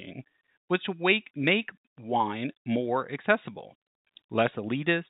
was to wake, make wine more accessible, less elitist,